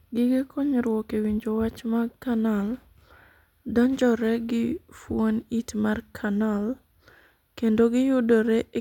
Gige konyruok e winjo wch mag 'canal' donjore gi fuon it mar 'canal', kendo giyudore e